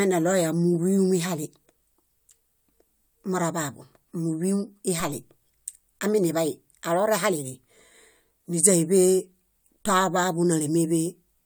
Wameneɭoya múḃiyum ihali moraḃaḃun, múḃiyum ihali. Iminiḃay alorihalili, níźaniḃe toaḃaḃu nálemeḃetonameḃe